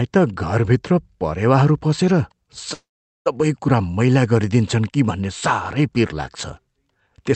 त घरभित्र परेवाहरू पसेर सबै कुरा मैला गरिदिन्छन् कि भन्ने साह्रै पिर लाग्छ।